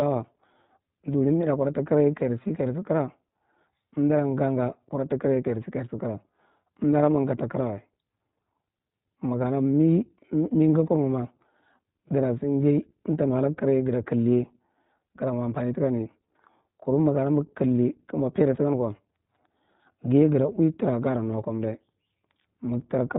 wa duvira mimidra kuɗa ta karaye kayar sa kayar sa kara, amdara nga- nga ra kuɗa ta kara ye kayar sa. Kayar sa kata. Amda da mwa ngata kara wa makana mi- mi ngakur ma jada sa njai amta nulag karaye gada kaldi ye, gada mwa ampani takan ye. Kuru makana mig kaldi kig mwa paida takan kwa, gaye gada ui tara gara nu aka amda, mig tara kigara